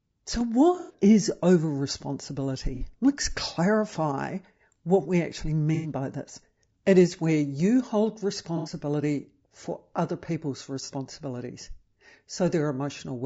So, what is over responsibility? Let's clarify what we actually mean by this. It is where you hold responsibility for other people's responsibilities. So, their emotional